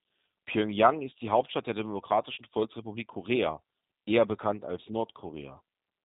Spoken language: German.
Pjöngjang ist die Hauptstadt der Demokratischen Volksrepublik Korea, eher bekannt als Nordkorea.